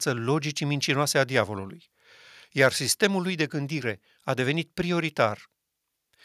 logicii mincinoase a diavolului, iar sistemul lui de gândire a devenit prioritar